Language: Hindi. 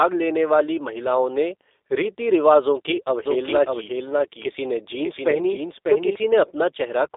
लेने वाली महिलाओं ने रीति रिवाजों की अवहेलना की, किसी ने जींस पहनी तो किसी ने अपना चेहरा